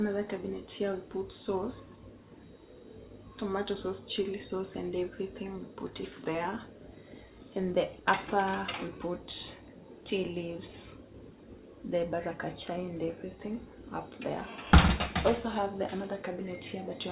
another cabinet here we put sauce tomato sauce chili sauce and everything we put it there in the upper we put tea leaves the baraka chai and everything up there also have the another cabinet here but you're